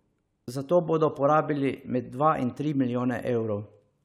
Za to bodo porabili med dva in tri milijone evrov.